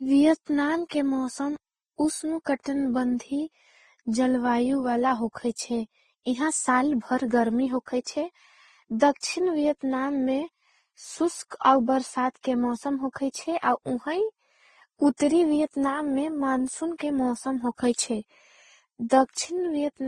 वियत्नाम के मौसम उसनों कटन बंधी जलवायू वाला होगयच्छे। इहां साल भर गर्मी होगयच्छे दक्षिन वियत्नाम में सुस्क अवबर्साद। के मौसम होगयच्छे और उहाईं उतरी वियत्नाम में मानसुन के। मौसम होगयच्छे दक्षिन वियत्नाम